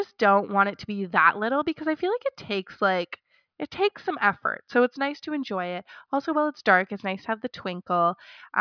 just don't want it to be that little because I feel like it takes like it takes some effort. So it's nice to enjoy it. Also, while it's dark, it's nice to have the twinkle.